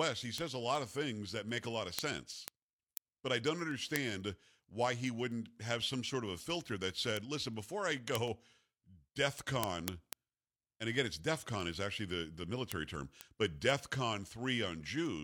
West, he says a lot of things that make a lot of sense, but I don't understand why he wouldn't have some sort of a filter that said, listen, before I go DEF CON, and again, it's DEF CON is actually the, the military term, but DEF CON 3 on Jews,